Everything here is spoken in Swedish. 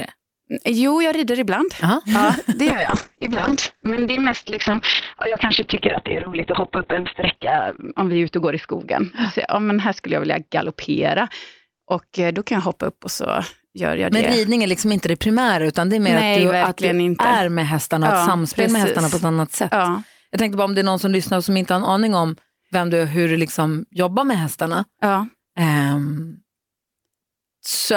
Jo, jag rider ibland. Aha. Ja, det gör jag. Ibland. Ja. Men det är mest liksom, jag kanske tycker att det är roligt att hoppa upp en sträcka om vi är ute och går i skogen. Så, ja, men här skulle jag vilja galoppera. Och eh, då kan jag hoppa upp och så gör jag det. Men ridning är liksom inte det primära utan det är mer Nej, att du, att du inte. är med hästarna och ja, samspel med hästarna på ett annat sätt. Ja. Jag tänkte bara om det är någon som lyssnar och som inte har en aning om vem du är och hur du liksom jobbar med hästarna. Ja. Um, så